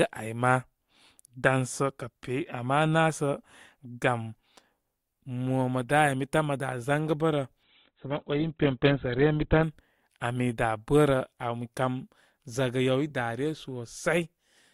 ay ma, dan sə kə pey. Ama ana' sə gam mo mə da ay ən bi tan mə da zaŋgə bə rə, sə mən way i pempen sə' ryə ən bi tan, ami da' bə rə. Am kam zagə yaw i da' rya sosai.